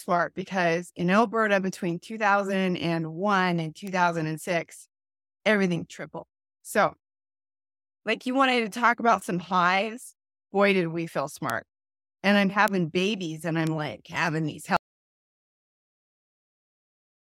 smart because in Alberta between 2001 and 2006, everything tripled. So, like you wanted to talk about some highs, boy, did we feel smart. And I'm having babies and I'm like having these healthy